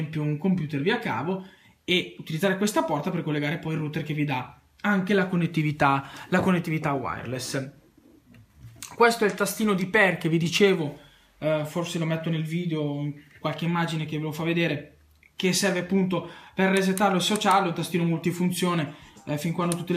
esempio un computer via cavo e utilizzare questa porta per collegare poi il router che vi dà anche la connettività, la connettività wireless. Questo è il tastino di PER che vi dicevo, eh, forse lo metto nel video, qualche immagine che ve lo fa vedere, che serve appunto per resetarlo e sociarlo, il tastino multifunzione eh, fin quando tutte le